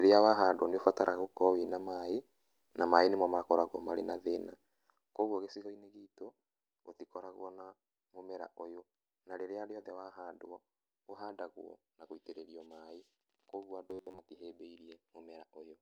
rĩrĩa wahandwo nĩ ũbataraga gũkorwo wĩna maĩ na maĩ nĩmo makoragwo mena thĩna. Kũoguo gĩcigo-inĩ gitũ gũtikoragwo na mũmera ũyũ na rĩrĩa rĩothe wa handwo, ũhandagwo na gũitĩrĩrio maĩ, kũoguo andũ aingĩ matihĩmbĩirie mũmera ũyũ.